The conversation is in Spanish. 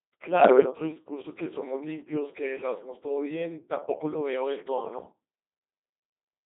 claro, el otro discurso que somos limpios, que lo hacemos todo bien, tampoco lo veo del todo, ¿no?